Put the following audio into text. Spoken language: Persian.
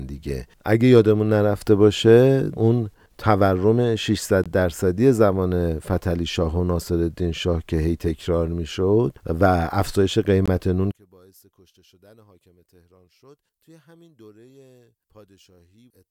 دیگه اگه یادمون نرفته باشه اون تورم 600 درصدی زمان فتلی شاه و الدین شاه که هی تکرار میشد و افزایش قیمت نون که باعث کشته شدن حاکم تهران شد توی همین دوره پادشاهی